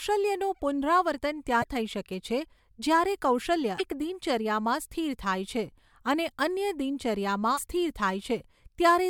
કૌશલ્યનું પુનરાવર્તન ત્યારે થઈ શકે છે જ્યારે કૌશલ્ય એક દિનચર્યામાં સ્થિર થાય છે અને અન્ય દિનચર્યામાં અસ્થિર થાય છે ત્યારે